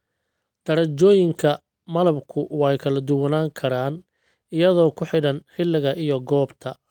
Darajooyinka malabku way kala duwanaan karaan iyadoo ku xidhan xilliga iyo goobta.